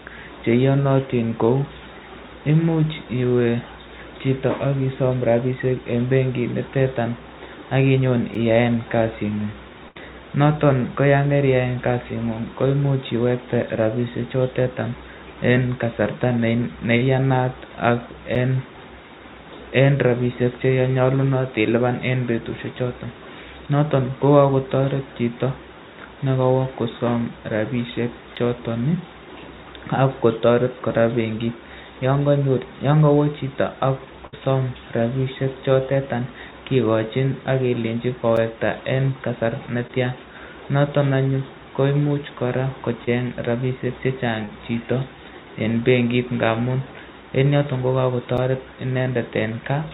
kou imuch iwee chito akisom rabishek akinyoo iyaee kasit nguuk natok komuch iwekte rabishek eng benkit